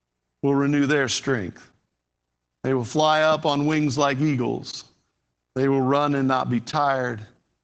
will renew their strength. They will fly up on wings like eagles. They will run and not be tired